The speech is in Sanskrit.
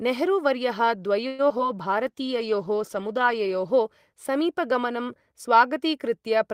नेहरू वर्यः द्वयोः भारतीययोः समुदाययोः समीपगमनं स्वागतीकृत्य